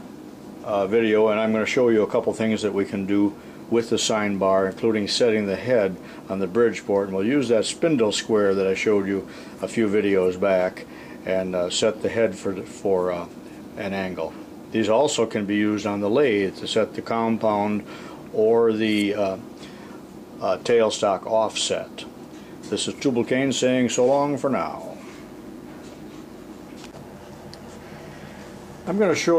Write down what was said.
uh, video and I'm going to show you a couple things that we can do with the sine bar including setting the head on the Bridgeport. and we'll use that spindle square that I showed you a few videos back and uh, set the head for, for uh, an angle. These also can be used on the lathe to set the compound or the uh, tailstock offset. This is Tubalcain saying so long for now. I'm going to show